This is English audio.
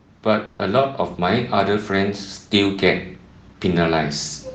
but a lot of my other friends still get penalised